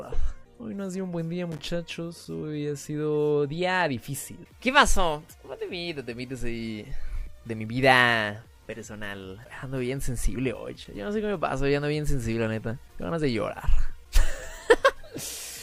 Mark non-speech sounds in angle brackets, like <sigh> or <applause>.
verdad. Hoy no ha sido un buen día, muchachos. Hoy ha sido día difícil. ¿Qué pasó? te te metes ahí. De mi vida personal. Ando bien sensible hoy. Yo no sé qué me pasa, yo ando bien sensible, la neta. Tengo ganas de llorar. <laughs>